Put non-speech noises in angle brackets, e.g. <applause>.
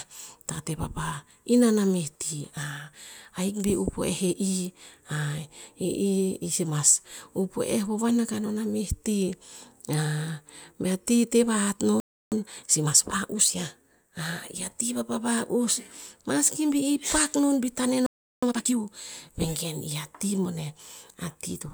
Tateh vapa inan a meh ti. <hesitation> ahik bi upuhe eh i, <hesitation> eh i- i sih mas upuhe vowoan akah a meh ti. <hesitation> be a ti teh vahat non, i sih mas va'us yia. <hesitation> i a ti vapa va'us maski bi i pak non, bi tane noma pa kiu, vengen i a ti boneh a ti to